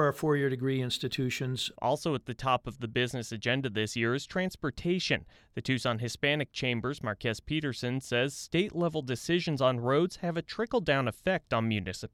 our four-year degree institutions. Also at the top of the business agenda this year is transportation. The Tucson Hispanic Chambers Marquez Peterson says state-level decisions on roads have a trickle-down effect on